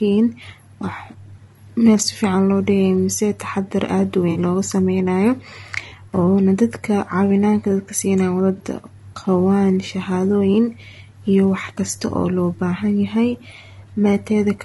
yihiin wax meel sifican loo dige mise taxadar weyn lagu sameeynayo, oona dadka caawinaad siinayo dadka waa dad qabaan shahaadoyin iyo wax kasta oo loo bahan yahay, teeda